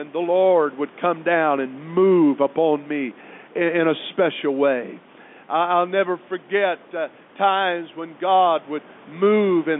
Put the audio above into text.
and the Lord would come down and move upon me in, a special way. I'll never forget uh, times when God would move in